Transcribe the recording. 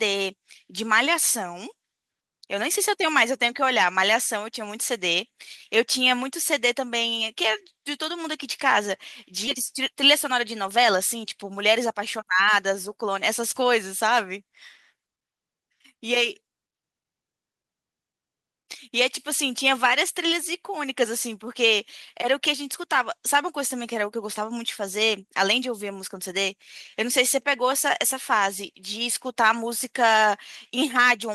CD de Malhação. Eu nem sei se eu tenho mais, eu tenho que olhar. Malhação, eu tinha muito CD. Eu tinha muito CD também, que era de todo mundo aqui de casa, de de- tri- trilha sonora de novela, assim, tipo Mulheres Apaixonadas, O Clone, essas coisas, sabe? E aí, E é tipo assim, tinha várias trilhas icônicas, assim, porque era o que a gente escutava. Sabe uma coisa também que era o que eu gostava muito de fazer, além de ouvir a música no CD? Eu não sei se você pegou essa, essa fase de escutar música em rádio